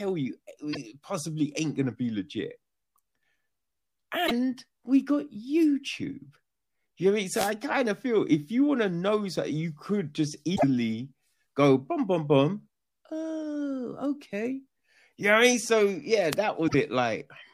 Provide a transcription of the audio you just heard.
tell you eh, possibly ain't going to be legit and we got youtube you know what I mean? So I kind of feel if you want to know so you could just easily go bum bum bum. Oh, okay. You know what I mean? So yeah, that was bit like,